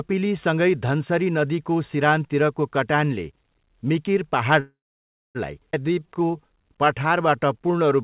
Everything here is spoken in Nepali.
कपिलीसँगै धनसरी नदीको सिरानतिरको कटानले मिकिर पाहाडलाई प्रायःद्वीपको पठारबाट पूर्ण